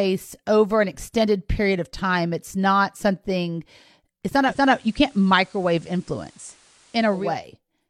place over an extended period of time. It's not something, it's not a, you can't microwave influence in a real way.